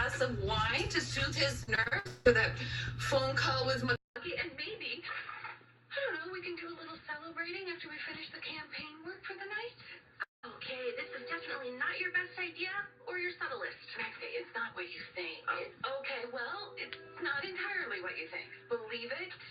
of wine to soothe his nerves after that phone call with McConkie. And maybe, I don't know, we can do a little celebrating after we finish the campaign work for the night. Okay, this is definitely not your best idea or your subtlest. Maxie, it's not what you think. Oh, okay, well, it's not entirely what you think. Believe it